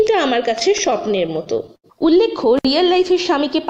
দিনটা আমার কাছে স্বপ্নের মতো উল্লেখ্য রিয়েল লাইফের স্বামীকে